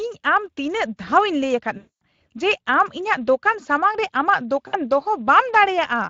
ᱟᱢ ᱛᱤᱱᱟᱹᱜ ᱫᱷᱟᱣᱤᱧ ᱞᱟᱹᱭ ᱟᱠᱟᱫ ᱡᱮ ᱟᱢ ᱤᱧᱟᱹᱜ ᱫᱚᱠᱟᱱ ᱥᱟᱢᱟᱝ ᱨᱮ ᱟᱢᱟᱜ ᱫᱚᱠᱟᱱ ᱫᱚᱦᱚ ᱵᱟᱢ ᱫᱟᱲᱮᱭᱟᱜᱼᱟ